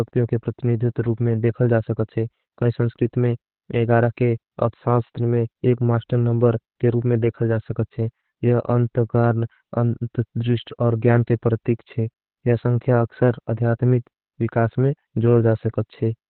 सक्तियों के प्रतिनिद्वत रूप में देखल जा सकत। छे कहीं संस्क्रित में एगारा के अकसांस्तर में एक मास्टर। नंबर के रूप में देखल जा सकत छे यह अंत कार्ण अंत। द्रिष्ट और ग्यान के परतिक छे यह संख्या अक्सार। अध्यात्मिक विकास में जोल जा सकत छे।